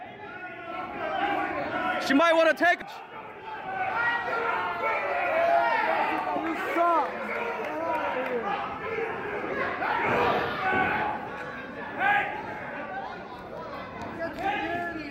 She might want to take